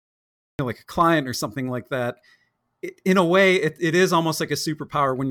know like a client or something like that it, in a way it, it is almost like a superpower when